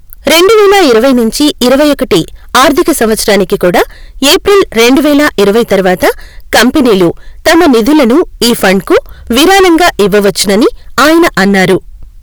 రెండువేల ఇరవై నుంచి ఇరవైఒకటి ఆర్ధిక సంవత్సరానికి కూడా ఏప్రిల్ రెండువేల ఇరవై తర్వాత కంపెనీలు తమ నిధులను ఈ ఫండ్కు విరాళంగా ఇవ్వవచ్చునని ఆయన అన్నారు.